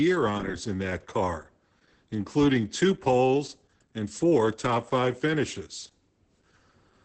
Year honors in that car, including two poles and four top five finishes.